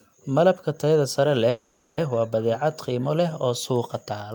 Malabka tayada sare leh waa badeecad qiimo leh oo suuqa taal.